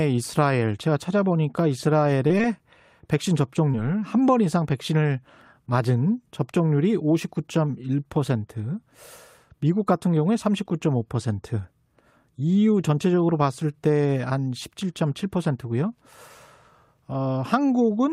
이스라엘. 제가 찾아보니까 이스라엘의 백신 접종률 한 번 이상 백신을 맞은 접종률이 59.1%, 미국 같은 경우에 39.5%, EU 전체적으로 봤을 때 한 17.7%고요. 어, 한국은